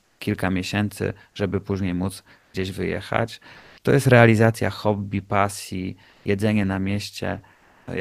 kilka miesięcy, żeby później móc gdzieś wyjechać. To jest realizacja hobby, pasji, jedzenie na mieście.